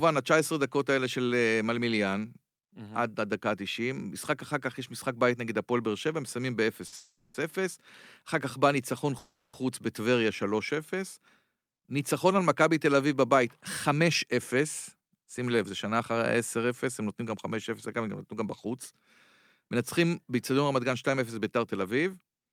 ה-19 דקות האלה של uh, מלמיליאן, mm-hmm. עד הדקה ה-90, משחק אחר כך יש משחק בית נגד הפועל באר שבע, מסיימים ב-0-0, אחר כך בא ניצחון חוץ בטבריה 3-0, ניצחון על מכבי תל אביב בבית 5-0, שים לב, זה שנה אחרי 10-0, הם נותנים גם 5-0, הם נותנים גם בחוץ. מנצחים באיצטדיון רמת גן 2-0 ביתר תל אביב,